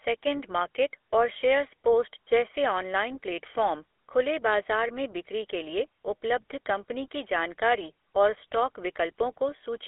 SecondMarket और SharesPost जैसे online platform, खुले बाजार में बिक्री के लिए उपलब्ध कंपनी की जानकारी और स्टॉक विकल्पों को